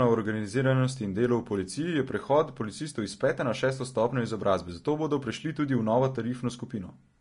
o organiziranosti in delu v policiji, je prehod policistov iz pete na šesto stopnjo izobrazbe, zato bodo prešli tudi v novo tarifno skupino.